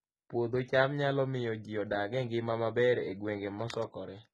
Puodho cham nyalo miyo ji odag e ngima maber e gwenge mosokore